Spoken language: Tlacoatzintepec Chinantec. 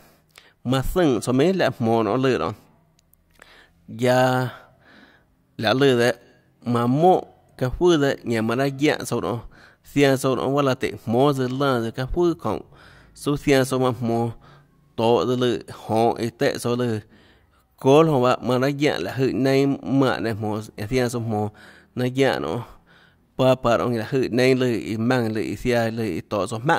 manã zønè tsoã minhà láhã jmonå nonê lùã nonê guiaâ lahê lùã dehâ manã mónhà juøà dehâ ñanã manã nanâ guiánhå tsouã nionê zianã tsouã nionê guaâ láhã tùhå jmónâ tsouã lánã juøà çoúnhå suâ zainã tsouã manã jmonå tohå tsøã lùã jonhå iã téhã tsouã iã lùã col jonã bahâ manã nanâ guiánhã láhå jøè neinâ manè nenã jmonås ñanã zianã tsouã jmonå nanâ guiánhã nonê papa nonê ñanã láhå jøè neinâ lùã maùnã lùã iã ziaã iã tohå tsouã jmaùnhà